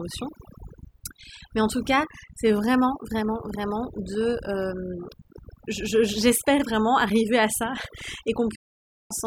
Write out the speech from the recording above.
émotions. Mais en tout cas, c'est vraiment, vraiment, vraiment de, j'espère vraiment arriver à ça et qu'on ensemble